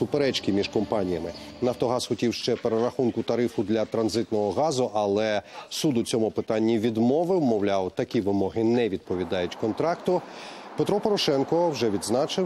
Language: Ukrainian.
суперечки між компаніями. Нафтогаз хотів ще перерахунку тарифу для транзитного газу, але суд у цьому питанні відмовив. Мовляв, такі вимоги не відповідають контракту. Петро Порошенко вже відзначив,